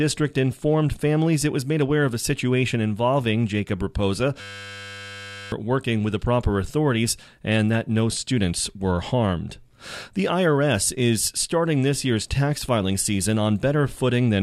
district informed families it was made aware of a situation involving Jacob Raposa. working with the proper authorities and that no students were harmed. The IRS is starting this year's tax filing season on better footing than